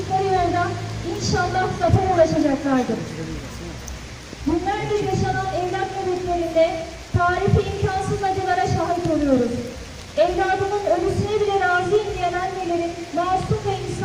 yoldan inşallah zafer ulaşacaklardır. Günlerdir yaşanan evlat nöbetlerinde tarifi imkansız acılara şahit oluyoruz. Evladımın ölüsüne bile razıyım diyen annelerin masum ve